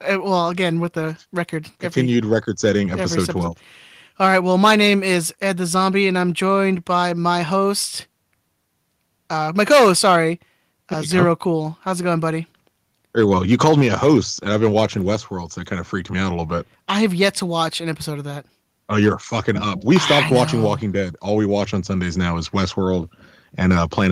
Uh, well, again, with the record. Every, Continued record setting, episode, 12. All right, well, my name is Ed the Zombie, and I'm joined by my host, uh, my co sorry, uh, Zero go. Cool. How's it going, buddy? Very well. You called me a host, and I've been watching Westworld, so that kind of freaked me out a little bit. I have yet to watch an episode of that. Oh, you're fucking up. we stopped watching Walking Dead. All we watch on Sundays now is Westworld and uh, Planet